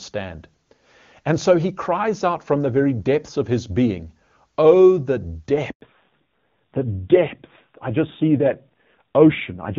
understand. And so he cries out from the very depths of his being, Oh, the depth, the depth. I just see that ocean. I